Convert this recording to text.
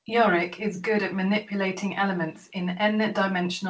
Yorick is good at manipulating elements in N-dimensional